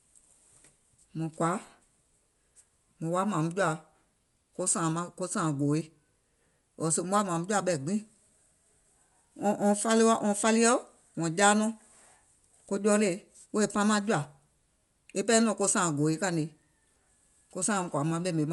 Mùŋ kɔ̀à mùŋ woȧ mȧȧŋ muŋ jɔ̀à ko sààŋ gòòi, ɔ̀ɔ̀ mùŋ woà mȧȧŋ muŋ jɔ̀à koɓɛ̀ gbiŋ, wɔŋ faliɔ̀ jaa nɔŋ ko jɔɔlèi, wèè paŋ maŋ jɔ̀à e pɛɛ nɔ̀ŋ ko sȧȧŋ gòòi kànìiŋ, ko saaìŋ mùŋ kɔ̀à maŋ ɓèmè